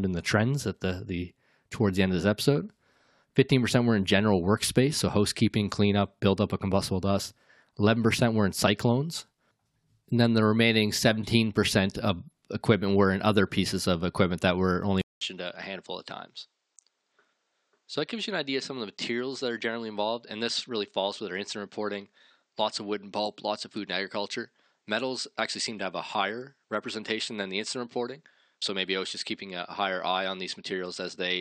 in the trends at the the towards the end of this episode. 15% were in general workspace, so housekeeping, cleanup, buildup of combustible dust. 11% were in cyclones. And then the remaining 17% of equipment were in other pieces of equipment that were only mentioned a handful of times. So that gives you an idea of some of the materials that are generally involved. And this really falls with our incident reporting lots of wood and pulp, lots of food and agriculture. Metals actually seem to have a higher representation than the incident reporting. So maybe I was just keeping a higher eye on these materials as they